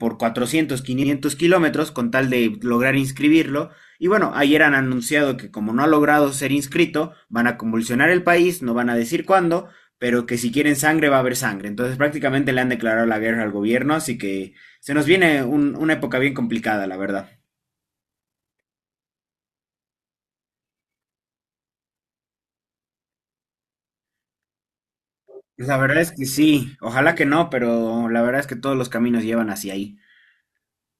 por 400, 500 kilómetros con tal de lograr inscribirlo y bueno, ayer han anunciado que como no ha logrado ser inscrito, van a convulsionar el país, no van a decir cuándo, pero que si quieren sangre va a haber sangre. Entonces prácticamente le han declarado la guerra al gobierno, así que se nos viene un- una época bien complicada, la verdad. La verdad es que sí, ojalá que no, pero la verdad es que todos los caminos llevan hacia ahí.